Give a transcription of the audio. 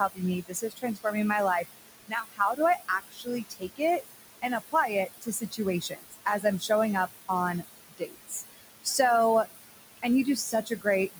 helping me. This is transforming my life. Now, how do I actually take it and apply it to situations as I'm showing up on dates? So, and you do such a great